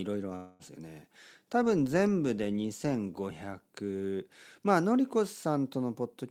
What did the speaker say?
ろいろあすよね。多分全部で2500。まあ、のりこさんとのポッド